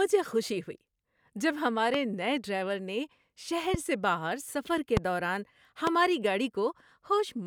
مجھے خوشی ہوئی جب ہمارے نئے ڈرائیور نے شہر سے باہر سفر کے دوران ہماری گاڑی کو ہوش